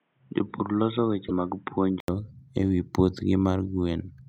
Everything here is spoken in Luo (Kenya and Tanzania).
Jopur loso weche mag puonjo e wi puothgi mar gwen.